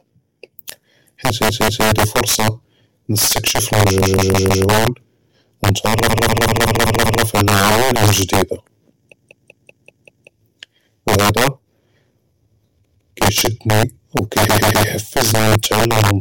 חית הדי פורסה נקטשף אלמג׳הול ונתערף עלא עוולאם ג׳דידה והדא כיישדני וכיהפזני נתעלם